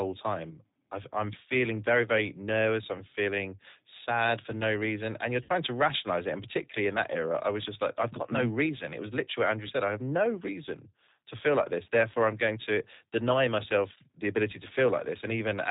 whole time? i am feeling very, very nervous. I'm feeling sad for no reason. And you're trying to rationalize it. And particularly in that era, I was just like, I've got no mm-hmm. reason. It was literally what Andrew said I have no reason to feel like this. Therefore, I'm going to deny myself the ability to feel like this and even